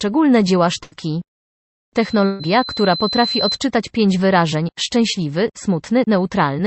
poszczególne dzieła sztuki. Technologia, która potrafi odczytać pięć wyrażeń szczęśliwy, smutny, neutralny,